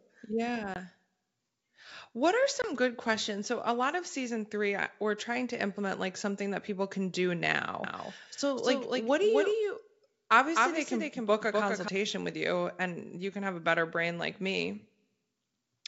yeah what are some good questions so a lot of season three we're trying to implement like something that people can do now so like what do you obviously they can book a consultation with you and you can have a better brain like me